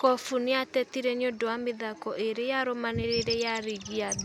Kofu nĩatetire nĩũndũ wa mĩthako ĩrĩ yarũmanĩrĩire ya rigi ya